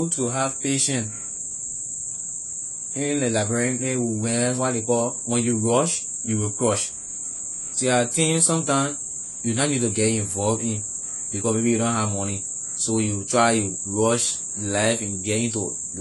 to have patient in ley liberian plan we learn what ley call when you rush you will crush. The are thing sometime you don’t need to get involved in because maybe you na have money so you try a rush life you will get into